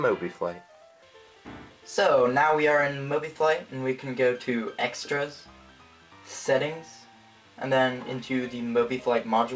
MobiFlight. So, now we are in MobiFlight, and we can go to Extras, Settings, and then into the MobiFlight Modules